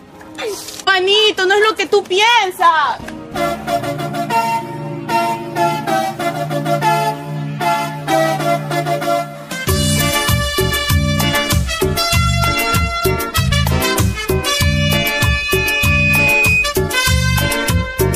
Manito, no es lo que tú piensas.